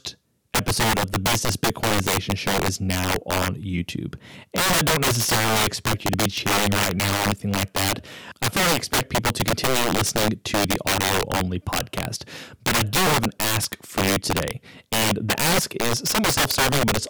episode of the Business Bitcoinization Show is now on YouTube. And I don't necessarily expect you to be cheering right now or anything like that. I fully expect people to continue listening to the audio only podcast. But I do have an ask for you today. And the ask is somewhat self serving, but it's